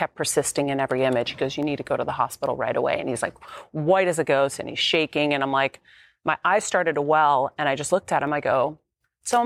kept persisting in every image. He goes, you need to go to the hospital right away. And he's like, white as a ghost and he's shaking. And I'm like, my eyes started to well. And I just looked at him. I go, so I'm